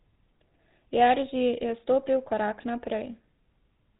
Jerži je stopil korak naprej.